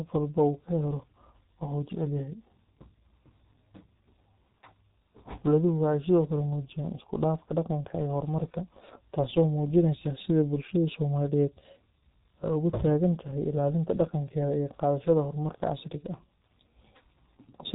qof walba uu ka helo wax uu jecel yahay. Xafladuhu waxay sidoo kale muujiyaan isku dhafka dhaqanka iyo horumarka, taas oo muujinaysa sida bulshada Soomaaliyeed ay ugu taagan tahay ilaalinta dhaqankeeda iyo qaadashada horumarka casriga ah.